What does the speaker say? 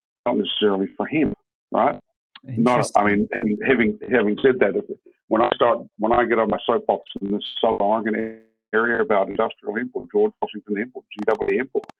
not necessarily for hemp, right? Not, I mean, having having said that, if, when I start, when I get on my soapbox in the Southern Oregon area about industrial import, George Washington import, GW import, you know, rope hemp